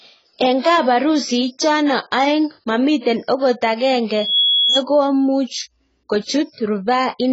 Eng kaparusi ichano aeng mamiten okot agenge nekomuchkuchut rufaa